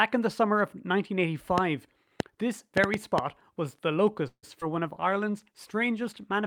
back in the summer of 1985, this very spot was the locus for one of Ireland's strangest